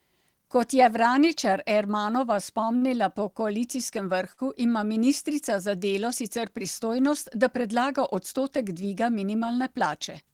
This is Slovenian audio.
Kot je Vraničar Ermanova spomnila po koalicijskem vrhu, ima ministrica za delo sicer pristojnost, da predlaga odstotek dviga minimalne plače.